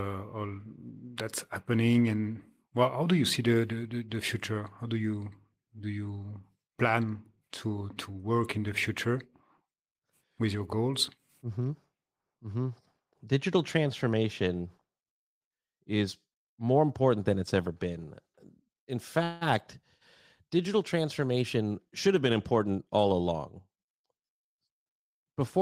the, all that's happening. And well, how do you see the, the, the future? How do you, do you plan to, to work in the future with your goals? Mm-hmm. Mm-hmm. Digital transformation is more important than it's ever been. In fact, digital transformation should have been important all along. Before